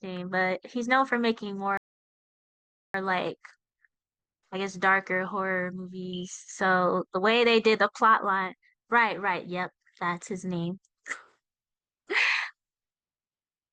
name, but he's known for making more like I guess darker horror movies. So the way they did the plot line, right, right, yep, that's his name.